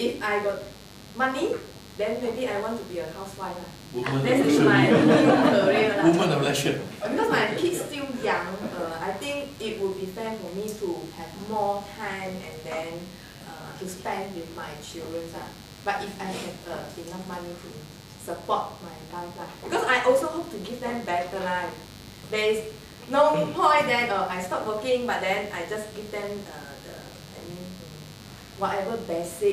if I got money, then maybe I want to be a housewife. La. This is my new career. Woman of leisure. Because my kids still young, uh, I think it would be fair for me to have more time and then uh, to spend with my children. La. But if I have uh, enough money to support my life, lah, because I also hope to give them better life. There is no point then uh, I stop working but then I just give them uh, the I mean whatever basic